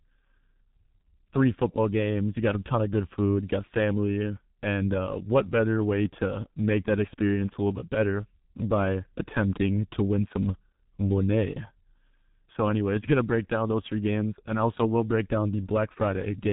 three football games, you got a ton of good food, you got family. And uh, what better way to make that experience a little bit better by attempting to win some money? So, anyway, it's going to break down those three games. And also, we'll break down the Black Friday